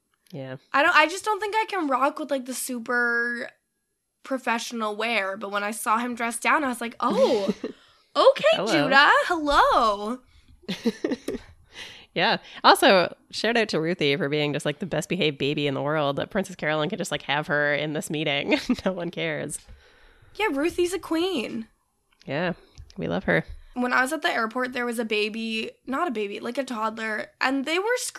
Yeah. I don't I just don't think I can rock with like the super professional wear, but when I saw him dressed down, I was like, "Oh. okay, Hello. Judah. Hello." yeah. Also, shout out to Ruthie for being just like the best behaved baby in the world. That Princess Carolyn could just like have her in this meeting. no one cares. Yeah, Ruthie's a queen. Yeah. We love her when I was at the airport, there was a baby, not a baby, like a toddler, and they were